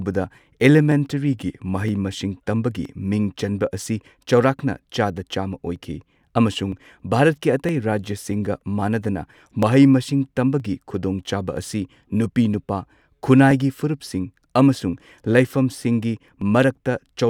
ꯐꯥꯎꯕꯗ ꯏꯂꯤꯃꯦꯟꯇꯔꯤꯒꯤ ꯃꯍꯩ ꯃꯁꯤꯡ ꯇꯝꯕꯒꯤ ꯃꯤꯡ ꯆꯟꯕ ꯑꯁꯤ ꯆꯥꯎꯔꯥꯛꯅ ꯆꯥꯗ ꯆꯥꯝꯃ ꯑꯣꯏꯈꯤ꯫ ꯑꯃꯁꯨꯡ ꯚꯥꯔꯠꯀꯤ ꯑꯇꯩ ꯔꯥꯖ꯭ꯌꯁꯤꯡꯒ ꯃꯥꯟꯅꯗꯅ ꯃꯍꯩ ꯃꯁꯤꯡ ꯇꯝꯕꯒꯤ ꯈꯨꯗꯣꯡꯆꯥꯕ ꯑꯁꯤ ꯅꯨꯄꯤ ꯅꯨꯄꯥ ꯈꯨꯟꯅꯥꯏꯒꯤ ꯐꯨꯔꯨꯞꯁꯤꯡ ꯑꯃꯁꯨꯡ ꯂꯩꯐꯝꯁꯤꯡꯒꯤ ꯃꯔꯛꯇ